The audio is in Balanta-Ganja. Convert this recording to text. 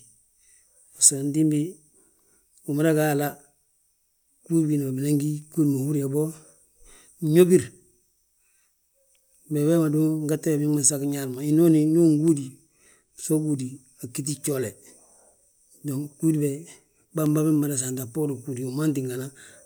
baso antimbi umada ga hala bgúudi biindi ma binan gí bgúudi ma húrin yaa bo, bñobir. Mee, wee ma du ngete wee binaŋ ma nsaag Ñaali ma. Hinooni ndu ungúudi, so ugúudi a ggíti gjoole, mbo bgúudi be bamba mmada saantina a bboorin bgúudi be wiman tíngana